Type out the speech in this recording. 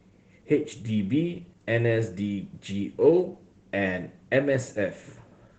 H D B N S D G O and M S F